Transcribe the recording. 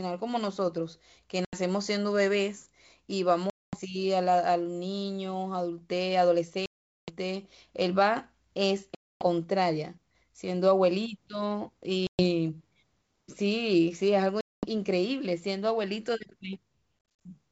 como nosotros, que nacemos siendo bebés y vamos así a, la, a los niños, adultez, adolescencia, adultez, él va es contraria, siendo abuelito Sí, sí, es algo increíble siendo abuelito. de-